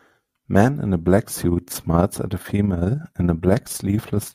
Man in a black suit smiles at a female in a black sleeveless